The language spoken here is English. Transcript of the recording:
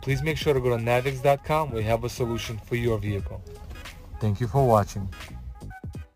please make sure to go to naviks.com. We have a solution for your vehicle. Thank you for watching.